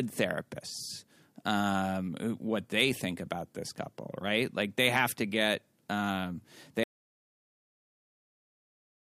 therapists um, what they think about this couple, right? Like they have to get um, they this